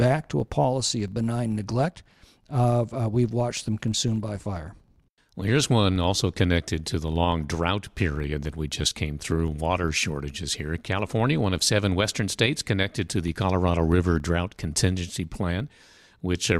back to a policy of benign neglect, uh, uh, we've watched them consumed by fire. Well, here's one also connected to the long drought period that we just came through, water shortages here. California, one of seven western states connected to the Colorado River Drought Contingency Plan, which uh,